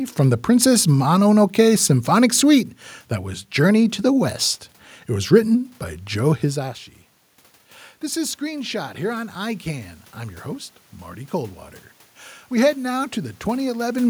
From the Princess Mononoke Symphonic Suite, that was Journey to the West. It was written by Joe Hisaishi. This is Screenshot here on ICANN. I'm your host, Marty Coldwater. We head now to the 2011